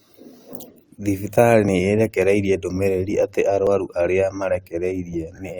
Thibitarĩ ni ĩrekereĩrĩe ndumĩrĩrĩ atĩ arũaru arĩa marekereĩrie nĩ